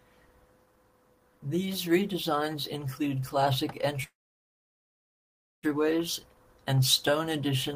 These redesigns include classical entryways and stone additions